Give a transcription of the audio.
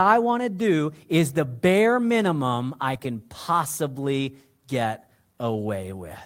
I want to do is the bare minimum I can possibly get away with.